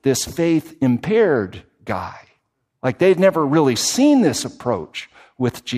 this faith impaired guy? Like they'd never really seen this approach with